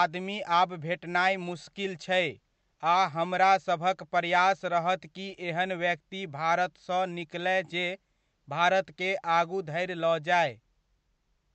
आदमी आब भेटनाय मुस्किल छै आ हमरा सभक प्रयास रहत कि एहन व्यक्ति भारतसँ निकलय जे भारतकेँ आगु धरि लऽ जाय।